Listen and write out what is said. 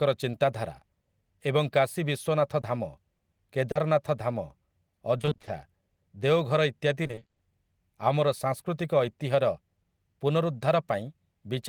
ଚିନ୍ତାଧାରା ଏବଂ କାଶୀ ବିଶ୍ୱନାଥ ଧାମ, କେଦାରନାଥ ଧାମ, ଅଯୋଧ୍ୟା, ଦେଓଘର ଇତ୍ୟାଦିରେ ଆମର ସାଂସ୍କୃତିକ ଐତିହ୍ୟର ପୁନରୁଦ୍ଧାର ପାଇଁ ବିଚାର